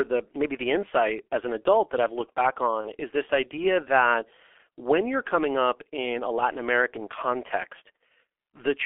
the maybe the insight as an adult that I've looked back on is this idea that when you're coming up in a Latin American context, the